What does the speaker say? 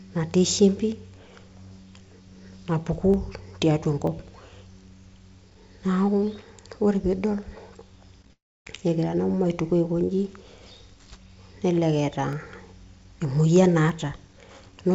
natii shimbi napuku tiatua enkop naaku ore piidol egira ena mama aitukuo aikonji nelelek eeta emoyian naata naa